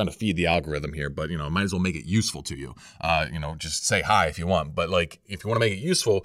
to feed the algorithm here, but you know, I might as well make it useful to you. Uh, you know, just say hi if you want. But like, if you want to make it useful,